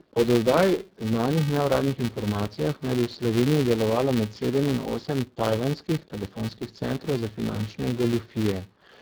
Po do zdaj znanih neuradnih informacijah naj bi v Sloveniji delovalo med sedem in osem tajvanskih telefonskih centrov za finančne goljufije,